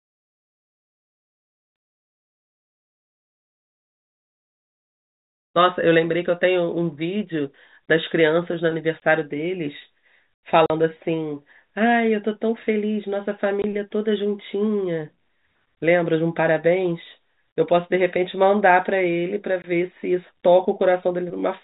Nossa, eu lembrei que eu tenho um vídeo das crianças no aniversário deles falando assim: Ai, eu tô tão feliz, nossa família toda juntinha. Lembra de um parabéns? Eu posso de repente mandar pra ele pra ver se isso toca o coração dele de uma